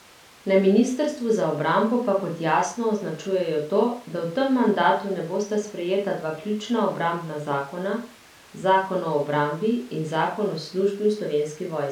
Na ministrstvu za obrambo pa kot jasno označujejo to, da v tem mandatu ne bosta sprejeta dva ključna obrambna zakona, zakon o obrambi in zakon o službi v Slovenski